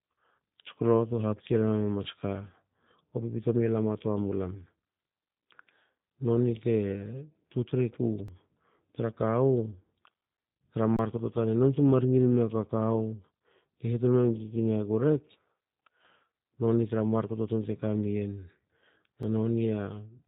klo tu hapti lam mats ka te pipito malam a toa mulam. Nonite tu triku tra kawu tra mar kto tanen nontu mar ngil miakua kawu tra mar kto tun te kamiyen na nonia